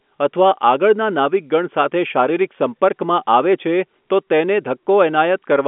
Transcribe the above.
અથવા આગળના નાવિકગણ સાથે શારીરિક સંપર્કમાં આવે છે તો તેને ધક્કો એનાયત